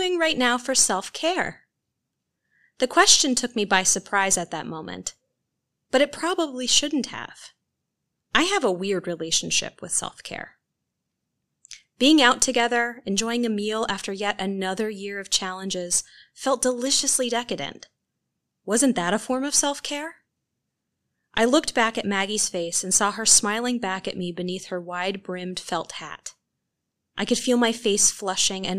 doing right now for self care? The question took me by surprise at that moment, but it probably shouldn't have. I have a weird relationship with self care. Being out together, enjoying a meal after yet another year of challenges, felt deliciously decadent. Wasn't that a form of self care? I looked back at Maggie's face and saw her smiling back at me beneath her wide brimmed felt hat. I could feel my face flushing and